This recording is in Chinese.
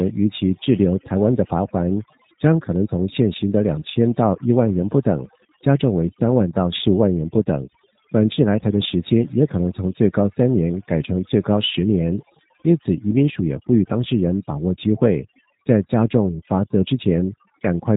逾期滞留台湾的罚还将可能从现行的两千到一万元不等，加重为三万到十五万元不等；管制来台的时间，也可能从最高三年改成最高十年。因此，移民署也呼吁当事人把握机会，在加重罚则之前，赶快